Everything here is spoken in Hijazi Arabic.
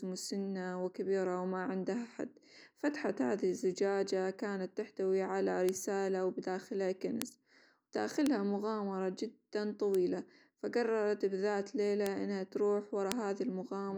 مسنة، وكبيرة، وما عندها أحد، فتحت هذه الزجاجة كانت تحتوي على رسالة، وبداخلها كنز ، وبداخلها مغامرة جدًا طويلة، فقررت بذات ليلة إنها تروح ورا هذه المغامرة